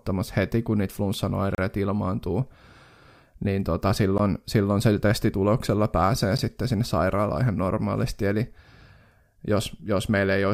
ottamassa heti, kun niitä flunssan oireet ilmaantuu. Niin tota, silloin, silloin se testituloksella pääsee sitten sinne sairaalaan ihan normaalisti. Eli jos, jos meillä ei